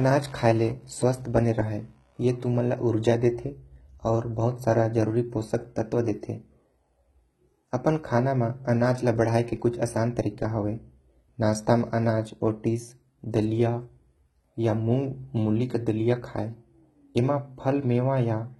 अनाज खाए ले स्वस्थ बने रहे ए तुमान ल ऊर्जा देते आऊ। बहुत सारा जरूरी पोषक तत्व देते। अपन खाना म अनाज ल बढ़ाई के कुछ आसान तरीका हैवे। नाश्ता में अनाज ओट्स दरिया या मूंग मिली के दलिया खाए। एमा फल मेवा या